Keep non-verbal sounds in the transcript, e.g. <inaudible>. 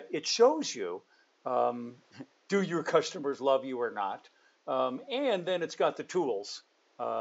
it shows you um, <laughs> do your customers love you or not? Um, and then it's got the tools.